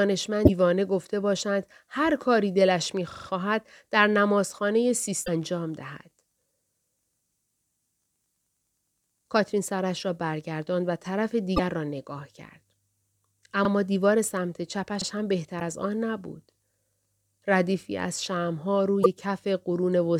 دانشمندی دیوانه گفته باشند هر کاری دلش می خواهد در نمازخانه سیستین انجام دهد. کاترین سرش را برگرداند و طرف دیگر را نگاه کرد. اما دیوار سمت چپش هم بهتر از آن نبود. ردیفی از شمها روی کف قرون